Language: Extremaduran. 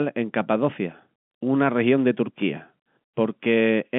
en Capadocia, una región de Turquía, porque